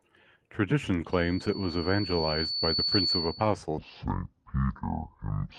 Tradition claims it was evangelized by the Prince of Apostles Saint Peter